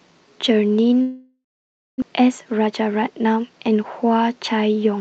Jernnine S Rajaratnam and Hua Chai Yong